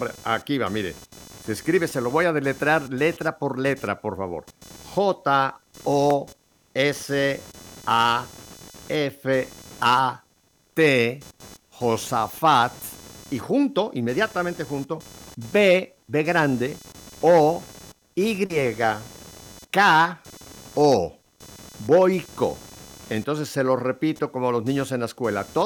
nombre, aquí va, mire, se escribe, se lo voy a deletrear letra por letra, por favor. J-O-S-A-F-A-T, Josafat, y junto, inmediatamente junto, B B grande, O, Y, K, O boico. Entonces se lo repito como los niños en la escuela. Todo